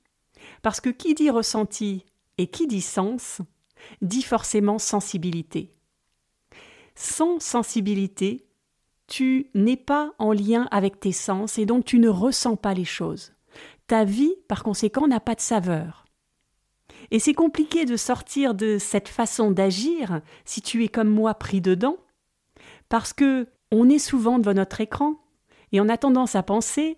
parce que qui dit ressenti et qui dit sens, dit forcément sensibilité. Sans sensibilité, tu n'es pas en lien avec tes sens et donc tu ne ressens pas les choses. Ta vie, par conséquent, n'a pas de saveur. Et c'est compliqué de sortir de cette façon d'agir si tu es comme moi pris dedans, parce que on est souvent devant notre écran et on a tendance à penser